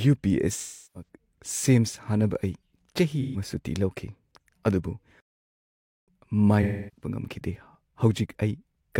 U. P. ꯑꯦꯁ. ꯁꯦꯝ ꯁꯥꯅꯕ ꯑꯩ ꯆꯍꯤ ꯑꯃ ꯁꯨꯇꯤ ꯂꯧꯈꯤ ꯑꯗꯨꯕꯨ ꯃꯥꯏ ꯉꯝꯈꯤꯗꯦ꯫ ꯍꯧꯖꯤꯛ ꯑꯩ